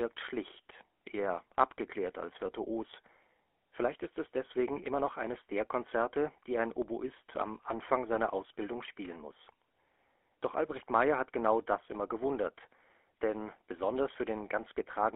wirkt schlicht, eher abgeklärt als virtuos. Vielleicht ist es deswegen immer noch eines der Konzerte, die ein Oboist am Anfang seiner Ausbildung spielen muss. Doch Albrecht Meyer hat genau das immer gewundert. Denn besonders für den ganz getragenen